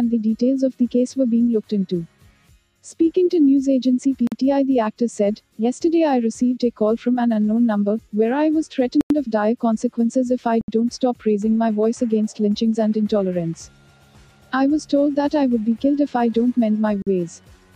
and the details of the case were being looked into. Speaking to news agency PTI, the actor said, Yesterday I received a call from an unknown number, where I was threatened of dire consequences if I don't stop raising my voice against lynchings and intolerance. I was told that I would be killed if I don't mend my ways.